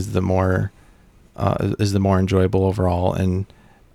the more uh, is the more enjoyable overall and